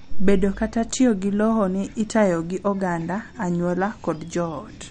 bedo kata tiyo gi lowo ne itayo gi oganda, anyuola, kod joot